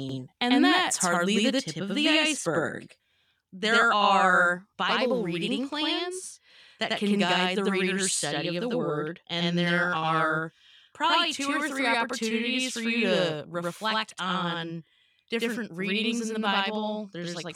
and that's hardly the tip of the iceberg. There are Bible reading plans that can guide the reader's study of the Word, and there are probably two or three opportunities for you to reflect on different readings in the Bible. There's like